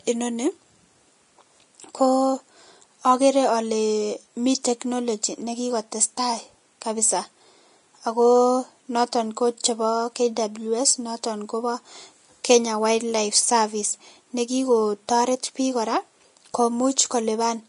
inoni ko okeree olee mii technology nekikotestai kabisaa akoo noton ko chebo KWS noton koboo Kenya wildlife service nekikotoret biik kora komuch koliban